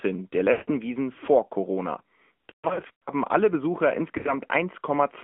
der letzten Wiesen vor Corona. Damals gaben alle Besucher insgesamt 1,25